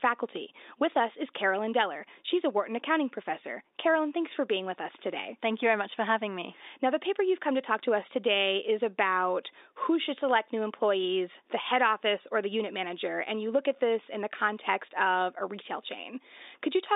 faculty. With us is Carolyn Deller. She's a Wharton accounting professor. Carolyn, thanks for being with us today. Thank you very much for having me. Now, the paper you've come to talk to us today is about who should select new employees, the head office or the unit manager, and you look at this in the context of a retail chain. Could you talk